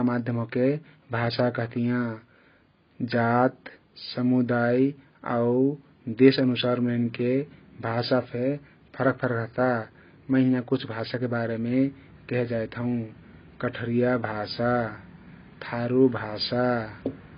माध्यम ओहके भाषा कहतियाँ । जात, समुदाय आउ देश अनुसार मनैनके भाषा फे फरक फरक रहता । मै हिंयाँ कुछ भाषाके बारेमे केहे जाइत हउँ । कठरिया भाषा, थारु भाषा,